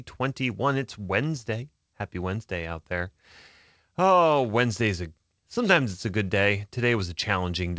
2021. It's Wednesday. Happy Wednesday out there. Oh, Wednesday's a sometimes it's a good day. Today was a challenging